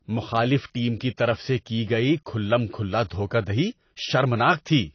مخالف ٹیم کی طرف سے کی گئی کھلم کھلا دھوکہ دہی شرمناک تھی۔